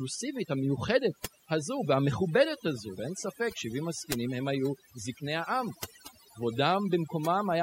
המיוחדת הזו והמכובדת הזו, ואין ספק, שבעים הזקנים הם היו זקני העם. כבודם במקומם היה